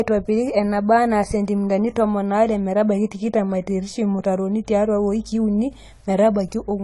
aitopirik enaba anaa esentimitani tomon are metabaiki tikitam aitirish irmutaroni tiatua iwoikii uni metabaiki